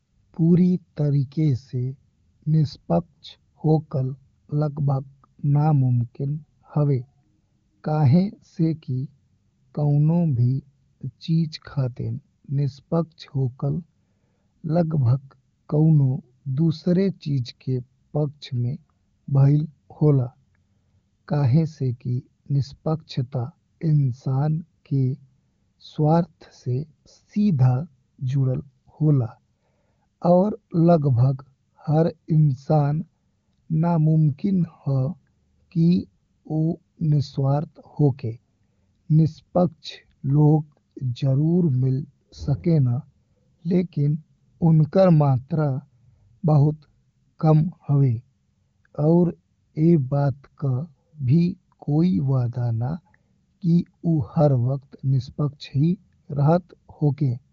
पूरी तरीके से निष्पक्ष होकल लगभग नामुमकिन हवे काहे से कि कवनो भी चीज खातिर निष्पक्ष होकल। लगभग कउनो दूसरे चीज के पक्ष में भयिल होला काहे से कि निष्पक्षता इंसान के स्वार्थ से सीधा जुड़ल होला। और लगभग हर इंसान नामुमकिन हा कि ऊ निस्वार्थ होकर निष्पक्ष लोग जरूर मिल सकेला। लेकिन उनका मात्रा बहुत कम हवे और ए बात का भी कोई वादा ना कि ऊ हर वक्त निष्पक्ष ही रहत होके।